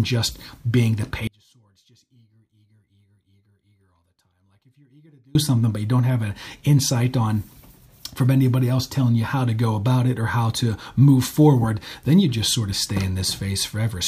just being the page something but you don't have an insight on from anybody else telling you how to go about it or how to move forward, then you just sort of stay in this phase forever,